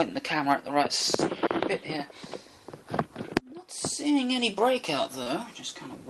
pointing the camera at the right bit here. not seeing any breakout though, which is kind of